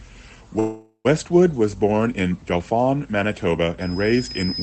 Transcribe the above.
Westwood was born in Dauphin, Manitoba and raised in Winnipeg,